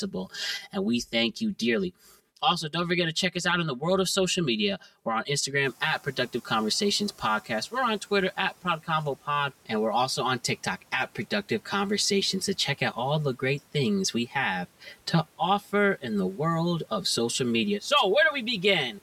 And we thank you dearly. Also, don't forget to check us out in the world of social media. We're on Instagram at Productive Conversations Podcast. We're on Twitter at Prod Convo Pod, and we're also on TikTok at Productive Conversations to check out all the great things we have to offer in the world of social media. So, where do we begin?